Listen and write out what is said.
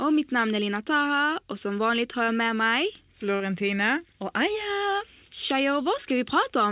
Och mitt namn är Lina Taha och som vanligt har jag med mig Florentina och Aya. Tjejer, vad ska vi prata om